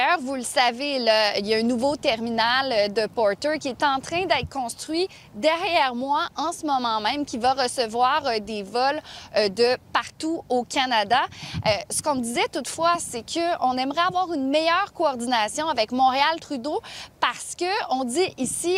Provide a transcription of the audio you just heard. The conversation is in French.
D'ailleurs, vous le savez, il y a un nouveau terminal euh, de Porter qui est en train d'être construit derrière moi en ce moment même, qui va recevoir des vols de partout au Canada. ce qu'on me disait toutefois, c'est qu'on aimerait avoir une meilleure coordination avec Montréal-Trudeau parce que on dit ici